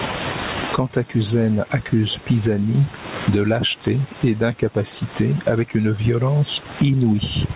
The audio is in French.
Cantacuzène accuse Pisani de lâcheté et d'incapacité avec une violence inouïe.